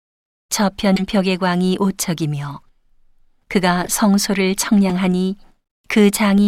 저편 벽의 광이 오척이며 그가 성소를 청량하니 그 장이